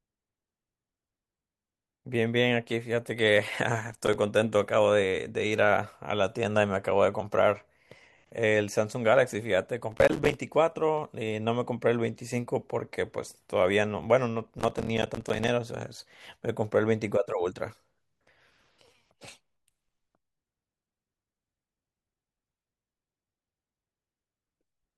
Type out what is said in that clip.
Bien, bien, aquí fíjate que ah, estoy contento, acabo de, de ir a, a la tienda y me acabo de comprar el Samsung Galaxy, fíjate, compré el 24 y no me compré el 25 porque pues todavía no, bueno, no, no tenía tanto dinero, o sea, es- me compré el 24 Ultra.